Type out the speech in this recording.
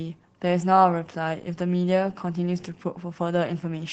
there is now a reply if the media continues to probe for further information